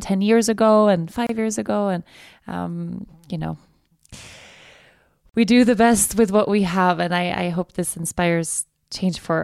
ten years ago and five years ago, and um, you know, we do the best with what we have. And I, I hope this inspires change for